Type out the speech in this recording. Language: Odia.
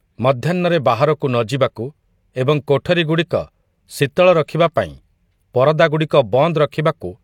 ମଧ୍ୟାହ୍ନରେ ବାହାରକୁ ନ ଯିବାକୁ ଏବଂ କୋଠରୀଗୁଡ଼ିକ ଶୀତଳ ରଖିବା ପାଇଁ ପରଦାଗୁଡ଼ିକ ବନ୍ଦ ରଖିବାକୁ